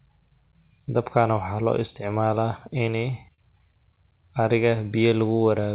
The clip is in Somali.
,dabkaana waxaa loo isticmalaa ini ariga biya lagu